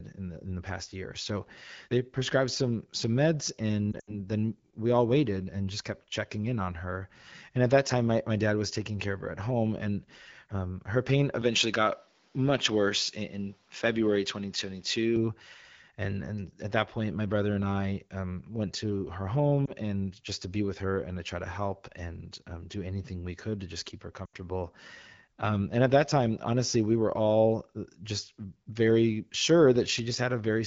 in the, in the past year so they prescribed some some meds and and then we all waited and just kept checking in on her. And at that time, my, my dad was taking care of her at home, and um, her pain eventually got much worse in, in, February 2022. And, and at that point, my brother and I um, went to her home and just to be with her and to try to help and um, do anything we could to just keep her comfortable. Um, and at that time, honestly, we were all just very sure that she just had a very